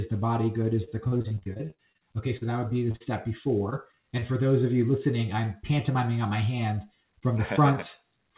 the body good is the closing good okay so that would be the step before and for those of you listening, I'm pantomiming on my hand from the front,